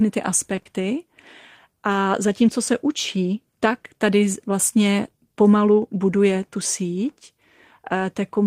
ty aspekty a zatímco se učí, tak tady vlastně pomalu buduje tu síť Eh, té